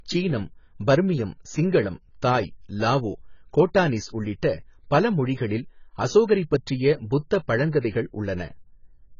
சீனம், பர்மியம், சிங்களம், Thai, Lao, Khotanese உள்ளிட்ட பல மொழிகளில் அசோகரைப் பற்றிய புத்த பழங்கதைகள் உள்ளன.